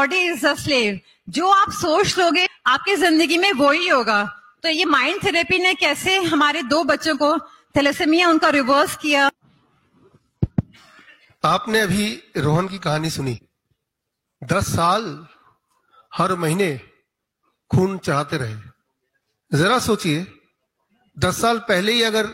body is the slave जो आप सोच लोगे आपकी जिंदगी में वो ही होगा तो ये माइंड थेरेपी ने कैसे हमारे दो बच्चों को थैलेसेमिया उनका रिवर्स किया आपने अभी रोहन की कहानी सुनी दस साल हर महीने खून चढ़ाते रहे जरा सोचिए दस साल पहले ही अगर